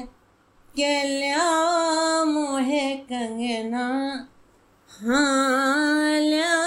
के लिया मोहे कंगना हाँ लिया